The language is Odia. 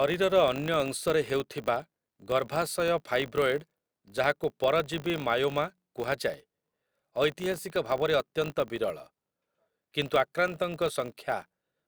ଶରୀରର ଅନ୍ୟ ଅଂଶରେ ହେଉଥିବା 'ଗର୍ଭାଶୟ ଫାଇବ୍ରୋଏଡ୍' ଯାହାକୁ ପରଜୀବୀ ମାୟୋମା କୁହାଯାଏ ଐତିହାସିକ ଭାବରେ ଅତ୍ୟନ୍ତ ବିରଳ, କିନ୍ତୁ ଆକ୍ରାନ୍ତଙ୍କ ସଂଖ୍ୟା